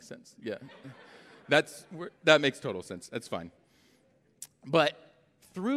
sense. Yeah. That's, that makes total sense. That's fine. But through